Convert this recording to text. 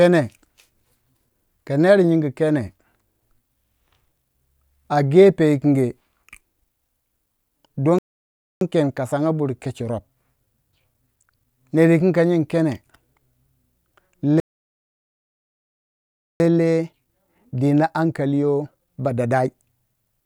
Kene kaner nyingu kene a a gefe wukunge ka nyingi kone lele dini lallai ba da dai